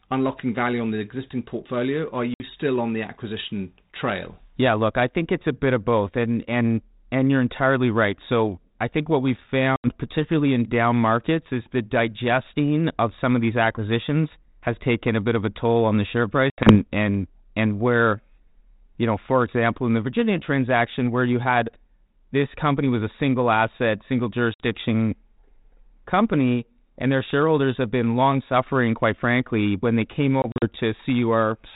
unlocking value on the existing portfolio? are you still on the acquisition trail? Yeah, look, I think it's a bit of both, and and and you're entirely right. So I think what we've found, particularly in down markets, is the digesting of some of these acquisitions has taken a bit of a toll on the share price and and and where you know for example in the Virginia transaction where you had this company was a single asset single jurisdiction company and their shareholders have been long suffering quite frankly when they came over to CUR saw